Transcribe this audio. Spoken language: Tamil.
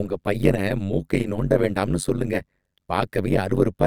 உங்க பையன மூக்கை நோண்ட வேண்டாம்னு சொல்லுங்க, பாக்கவே அருவருப்பா